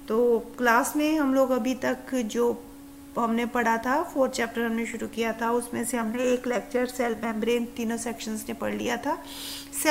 तो क्लास में हम लोग अभी तक जो हमने पढ़ा था फोर्थ चैप्टर हमने शुरू किया था उसमें से हमने एक लेक्चर सेल मेम्ब्रेन तीनों सेक्शंस ने पढ़ लिया था